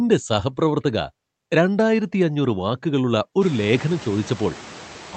എന്റെ സഹപ്രവർത്തക രണ്ടായിരത്തി അഞ്ഞൂറ് വാക്കുകളുള്ള ഒരു ലേഖനം ചോദിച്ചപ്പോൾ